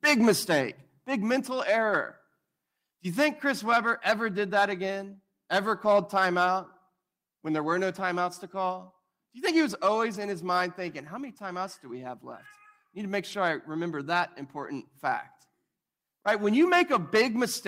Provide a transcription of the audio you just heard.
Big mistake. Big mental error. Do you think Chris Webber ever did that again? Ever called timeout when there were no timeouts to call? Do you think he was always in his mind thinking, how many timeouts do we have left? need to make sure I remember that important fact. Right? When you make a big mistake